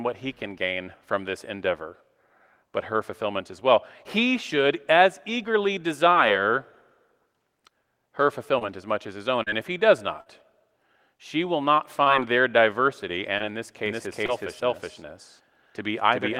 what he can gain from this endeavor but her fulfillment as well. He should as eagerly desire her fulfillment as much as his own. And if he does not, she will not find their diversity, and in this case, his selfishness, to be either intimate